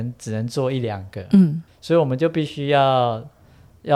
只能做一两个，嗯，所以我们就必须要要